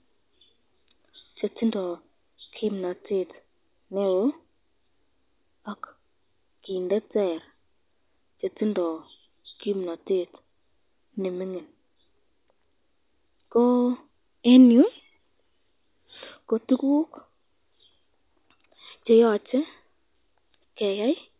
chet